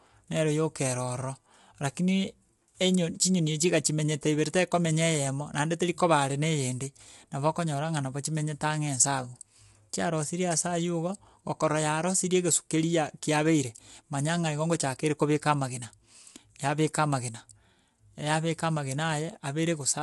nero yoka ero ororo. Rakini enyon chinyoni echio iga chimenyete ibere, tekomenya eyemo, naende terikoba are na eyende, nabo okonyora ng'a nabo chimenyete ang'e nsa abwo, chiarosirie ase aywo igo okorora yarosirie egesu keri ya kiabeire, manya ng'a igo ngochaka ere kobeka amagena, yabeka amagena, yabeka amagena aye abere gose